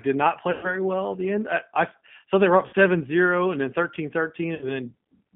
did not play well at the end. I, I so they were up 7-0 and then 13-13 then